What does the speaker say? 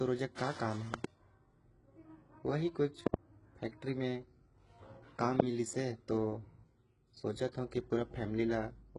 थोर ओ जग का काम है। वही एक फैक्ट्री में काम मिलल है। तो सोचत हो की पूरा फेमली के